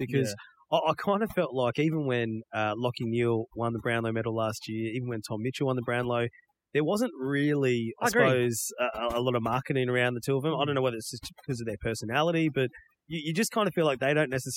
because yeah. I, I, kind of felt like even when uh, Lachie Neale won the Brownlow medal last year, even when Tom Mitchell won the Brownlow, there wasn't really, I, I suppose, a, a, lot of marketing around the two of them. Mm. I mm-hmm. don't know whether it's just because of their personality, but you, you just kind of feel like they don't